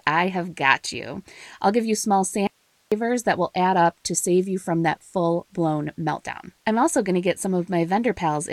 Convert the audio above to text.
I have got you. I'll give you small sanity savers that will add up to save you from that full blown meltdown. I'm also going to get some of my vendor pals